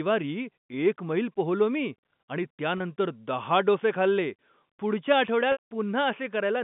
रविवारी एक मैल पोहलो मी आणि त्यानंतर दहा डोसे खाल्ले. पुढच्या आठवड्यात पुन्हा असे करायला